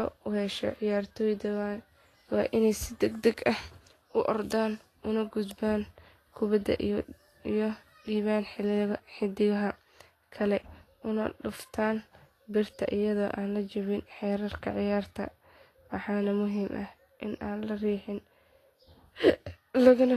u hesho ciyaartoyda waa inay si degdeg ah u ordaan u gudbaan kubadda u dhiibaan xiddigaha kale una dhuftaan birta iyadoo aan la jebin xeerarka ciyaarta waxaana muhiim ah in aan la riixin lagana